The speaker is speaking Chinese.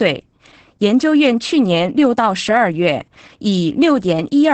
岁。研究院去年六到十二月，以六点一